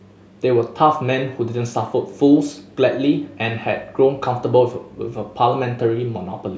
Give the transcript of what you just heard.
they were tough men who didn't suffer fools gladly and had grown comfortable with with a parliamentary monopoly